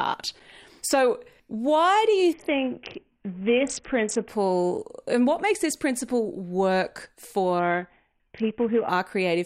start. So, why do you think this principle and what makes this principle work for people who are creative,